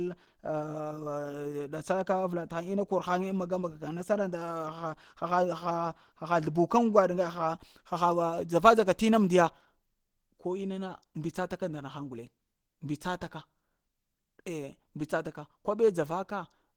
a-a-a-ah ɗatsa ka avla tahay ina kar haŋ ya mga-maga ka nasara nda ha haha-haha-haha zləevukum gwaɗ na haha dzaradza ka tina amndiya, ko inna na mbitsa taka nda nahaŋ guleŋ mbitsa taka eh mbitsaka koɓe dzaraka,